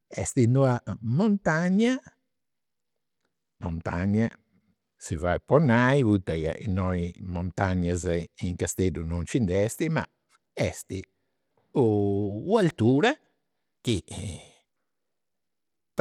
Est in d'una montagna, montagna si fait po nai, poita ca innoi montagnas in Casteddu non nci nd'est, ma est u' altura chi,